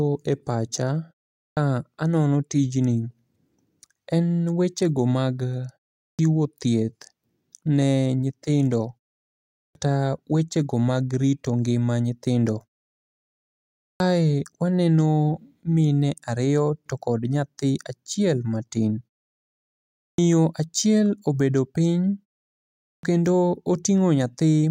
e pacha ka anono tijni en wechego mag chiwo thieth ne nyithindo kata wechego mag rito ngima nyithindo. Kae waneno mine ariyo to kod nyathi achiel matin. Miyo achiel obedo piny kendo oting'o nyathi